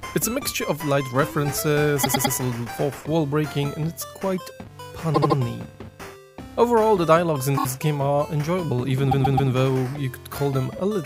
It's a mixture of light references, a little fourth wall breaking, and it's quite punny. Overall, the dialogues in this game are enjoyable, even though you could call them a little